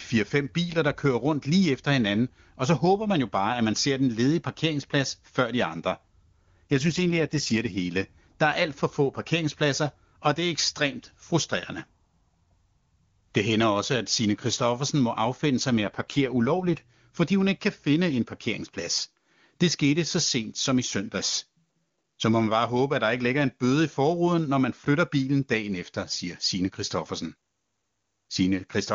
4-5 biler, der kører rundt lige efter hinanden, og så håber man jo bare, at man ser den ledige parkeringsplads før de andre. Jeg synes egentlig, at det siger det hele. Der er alt for få parkeringspladser, og det er ekstremt frustrerende. Det hænder også, at Sine Kristoffersen må affinde sig med at parkere ulovligt, fordi hun ikke kan finde en parkeringsplads. Det skete så sent som i søndags. Så må man bare håbe, at der ikke ligger en bøde i forruden, når man flytter bilen dagen efter, siger Sine Christoffersen. Sine